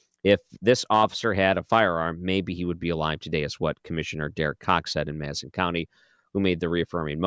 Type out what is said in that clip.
If this officer had a firearm, maybe he would be alive today, is what Commissioner Derek Cox said in Madison County, who made the reaffirming